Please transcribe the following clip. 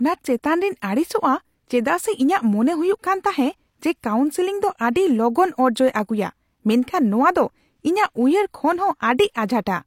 ᱪᱮᱛᱟᱱ ᱨᱮᱧ ᱟᱹᱲᱤᱥᱚᱜᱼᱟ ᱪᱮᱫᱟᱜ ᱥᱮ ᱤᱧᱟᱹᱜ ᱢᱚᱱᱮ ᱦᱩᱭᱩᱜ ᱠᱟᱱ ᱛᱟᱸᱦᱮ ᱡᱮ ᱠᱟᱣᱩᱱᱥᱮᱞᱤᱝ ᱫᱚ ᱟᱹᱰᱤ ᱞᱚᱜᱚᱱ ᱚᱨᱡᱚᱭ ᱟᱹᱜᱩᱭᱟ, ᱢᱮᱱᱠᱷᱟᱱ ᱱᱚᱣᱟ ᱫᱚ ᱤᱧᱟᱹᱜ ᱩᱭᱦᱟᱹᱨ ᱠᱷᱚᱱ ᱦᱚᱸ ᱟᱹᱰᱤ ᱟᱡᱷᱟᱴᱟ ᱾